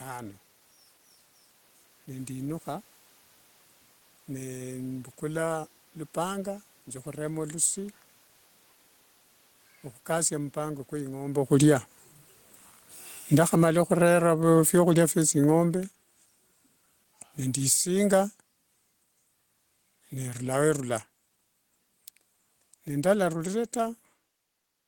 tano nendinukha nembukula lupanga ninzia khurema lusi okhukasia mupango kwa ingombe khuria ndakhamala khurera vyakhuria fyathingonbe nendisinga nerulao erula nendalalurire taa